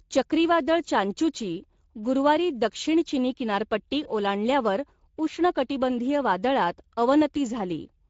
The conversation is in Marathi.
चक्रीवादळ चांचूची गुरुवारी दक्षिण चिनी किनारपट्टी ओलांडल्यावर उष्णकटिबंधीय वादळात अवनती झाली.